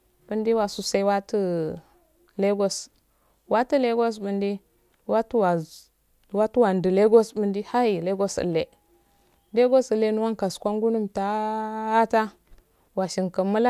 gundu wasusuwe wattu lagos wattu lagos mundi watu wondu lagos mundu hayi lagos illleh lagos illeh muhun kasuwengu lumttah tah woshinkku mula